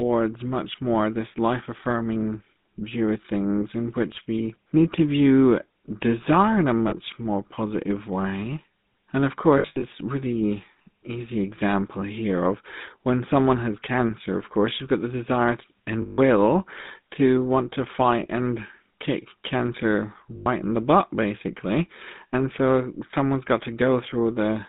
towards much more this life affirming view of things, in which we need to view desire in a much more positive way. And of course, it's really easy example here of when someone has cancer, of course, you've got the desire and will to want to fight and kick cancer right in the butt, basically. And so someone's got to go through the